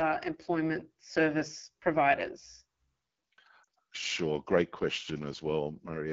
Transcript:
other employment service providers? Sure, great question as well, Marietta.